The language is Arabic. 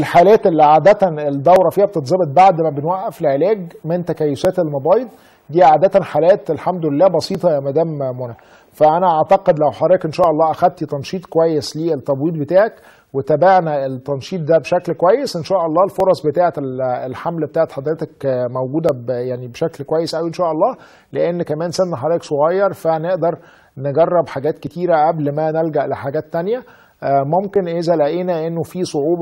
الحالات اللي عاده الدوره فيها بتتظبط بعد ما بنوقف العلاج من تكيسات المبايض دي عاده حالات الحمد لله بسيطه يا مدام منى فانا اعتقد لو حضرتك ان شاء الله اخدتي تنشيط كويس للتبويض بتاعك وتابعنا التنشيط ده بشكل كويس ان شاء الله الفرص بتاعه الحمل بتاعه حضرتك موجوده يعني بشكل كويس قوي ان شاء الله لان كمان سن حضرتك صغير فنقدر نجرب حاجات كتيره قبل ما نلجا لحاجات تانية آه، ممكن اذا لقينا انه في صعوبه